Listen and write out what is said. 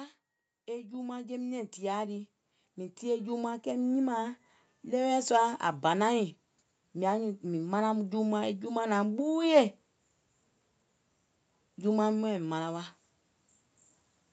e juumuaŋ jeim nɛ̀ŋ tìyaà lii, mìŋ tiye juumuaŋ kɛɛim nyimȧȧŋ ɗeweɛ̀ sɔa àŋ banȧiŋ, mìŋ manaŋ juumuaŋ, juumuaŋ naŋ ɓuuyè. Juumuaŋ nɔŋ manaŋ wa.